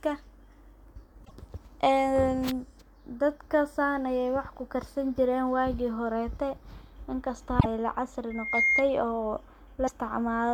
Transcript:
een dadka san ay wax ku karsani jiren wagi horete, inkasto casri noqote oo laisticmalo